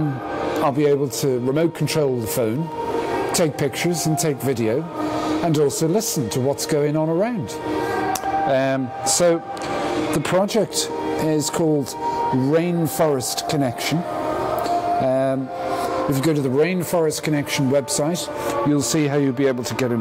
I'll be able to remote control the phone, take pictures and take video, and also listen to what's going on around. Um, so the project is called Rainforest Connection. Um, if you go to the Rainforest Connection website, you'll see how you'll be able to get